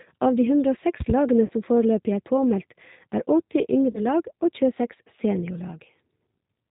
Av de 106 lagene som foreløpig er påmeldt, er 80 yngre lag og 26 seniorlag.